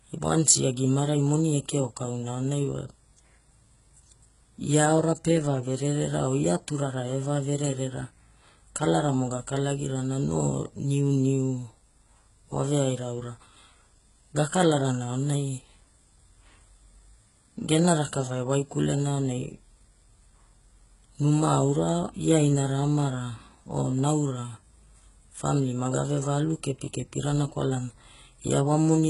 Wans ia gimarai Moni ekeokauna aonai wa ia aora pe vavererera o ia turara evavererera kalaramo gakalagirana, no niuniu waveaira aura gakalarana aonai gena rakava ewaikulena aonai numa aura, ia Inara Amara o Naura, famili maga veva alu kepikepirana kwalana ia wamonina